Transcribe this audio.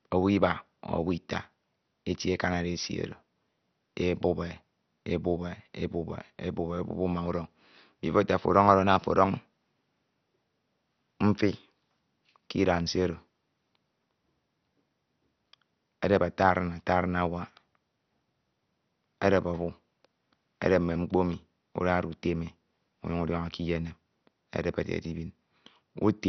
ekie ekanade esi oro ebup e echop e, ebup e, ebup e, ebup e ebup e, ebup e uma udọñ bifo afo otu ubupe uma mfi k'idak nsie Oro edep ata adin ata adin awake edep ọbu edep mme mkpo emi udade utem e önyuñ ọdiọnọ k'inyenem item e uma enyañ edire k'ikani utem